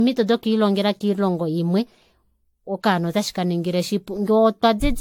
eemito doikwiilonga koilonga imwe okaana otashikaningile shipu ndee otwa